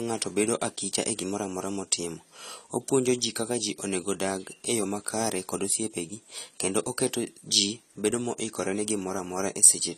ng'ato bedo akicha e gimoro amora motimo. Opuonjo jii kaka jii onego odag e yoo makare kod osiepegi kendp oketo jii bedo moikore ne gimoro amora e seche,